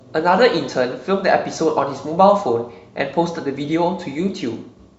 another intern filmed the episode on his mobile phone and posted the video to YouTube